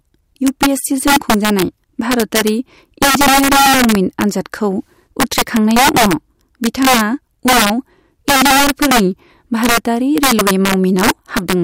यूपीएससीजों खुंजानाय भारतारि इन्जीनियारिं मावमिन आनजादखौ उथ्रिखांनायनि उनाव, बिथाङा उनाव इन्जीनियारफोरनि भारतारि रेलवे मावमिनाव हाबदोंमोन।